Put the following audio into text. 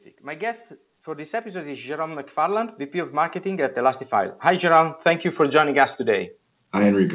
My guest for this episode is Jerome McFarland, VP of Marketing at Elastifile. Hi, Jerome. Thank you for joining us today. Hi, Enrico.